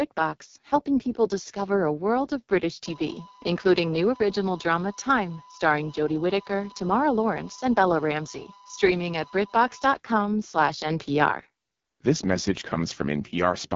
BritBox, helping people discover a world of British TV, including new original drama Time, starring Jodie Whittaker, Tamara Lawrence, and Bella Ramsey, streaming at britbox.com/npr. This message comes from NPR